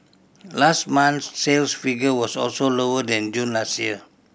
last month's sales figure was also lower than June last year